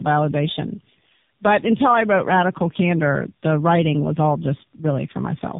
validation. But until I wrote Radical Candor, the writing was all just really for myself.